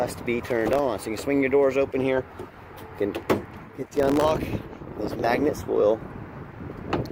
must be turned on. So you can swing your doors open here, you can hit the unlock. Those magnets will